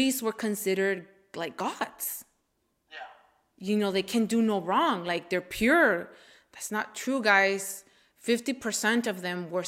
were considered like gods. Yeah. You know, they can do no wrong, like they're pure. That's not true, guys. 50% of them were